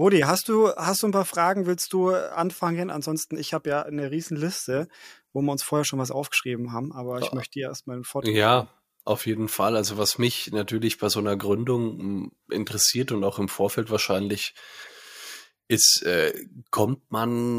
Rudi, hast du, hast du ein paar Fragen? Willst du anfangen? Ansonsten, ich habe ja eine riesen Liste, wo wir uns vorher schon was aufgeschrieben haben, aber ich oh. möchte dir erstmal einen Vortrag. Ja, auf jeden Fall. Also was mich natürlich bei so einer Gründung mm, interessiert und auch im Vorfeld wahrscheinlich ist, äh, kommt man